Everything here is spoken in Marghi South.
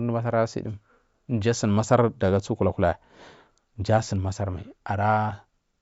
asuni masar daga kulakulaya mji asun masar mai